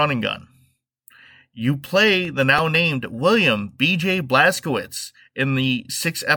run and gun you play the now named William B.J. Blazkowicz in the six